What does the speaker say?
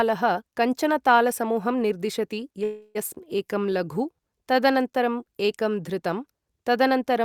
तालः कञ्चन ताल समूहं निर्दिशति यस्मिन् एकं लघु, तदनन्तरं एकं धृतम्, तदनन्तरं